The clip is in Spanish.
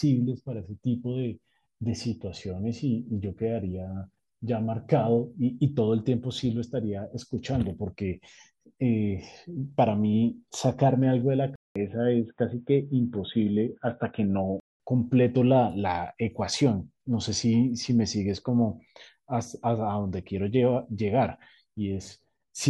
para ese tipo de, de situaciones y, y yo quedaría ya marcado y, y todo el tiempo sí lo estaría escuchando porque eh, para mí sacarme algo de la cabeza es casi que imposible hasta que no completo la, la ecuación. No sé si, si me sigues como hasta, hasta donde quiero lleva- llegar. Y es, si